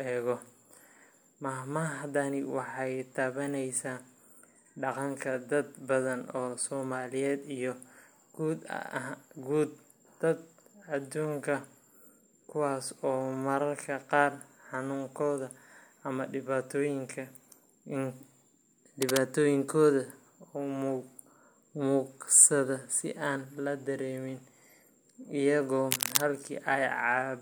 eego, maahmaahdani waxay taabanaysaa dhaqanka dad badan oo soomaaliyeed iyo guud ahaan dadka adduunka, kuwaas oo mararka qaar xanuunkooda ama dhibaatooyinkooda u muquursada si aan la dareemin, iyagoo halkii ay caban.